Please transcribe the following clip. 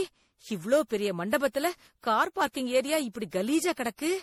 இவ்ளோ பெரிய மண்டபத்துல கார் பார்க்கிங் ஏரியா இப்படி கலீஜா கிடக்கு.